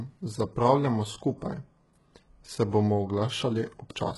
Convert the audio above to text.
Zapravljajmo skupaj se bomo oglašali občasno.